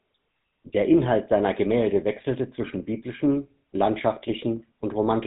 Der Inhalt seiner Gemälde wechselte zwischen biblischen, landschaftlichen und romantischen